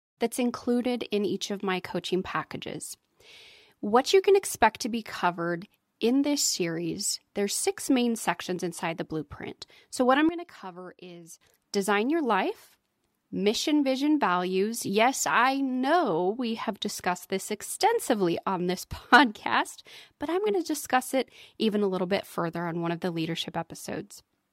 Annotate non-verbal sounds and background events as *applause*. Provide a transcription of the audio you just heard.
that's included in each of my coaching packages. What you can expect to be covered in this series, there's six main sections inside the blueprint. So what I'm going to cover is design your life, mission, vision, values. Yes, I know we have discussed this extensively on this *laughs* podcast, but I'm going to discuss it even a little bit further on one of the leadership episodes.